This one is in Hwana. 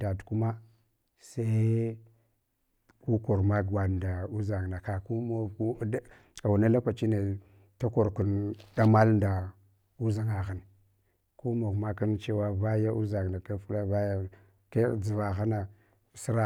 da kuma sai ku kormak gwanɗ nda udʒangna ka ku mog ku. Awannan lokachi ne dakorkun damal nda udʒangaghna gu mogmakun chewa vaya udʒang na kafkla vaya, kegh dʒuvaghana,